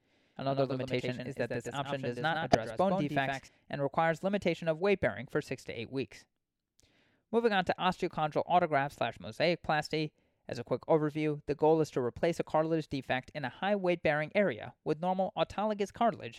Another limitation is that this option does not address bone defects and requires limitation of weight bearing for 6 to 8 weeks. Moving on to osteochondral autograft slash mosaic plasty, as a quick overview, the goal is to replace a cartilage defect in a high weight bearing area with normal autologous cartilage